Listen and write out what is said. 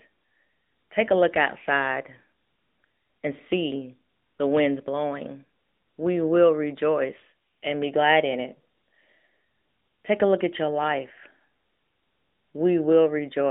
Take a look outside and see the winds blowing. We will rejoice and be glad in it. Take a look at your life. We will rejoice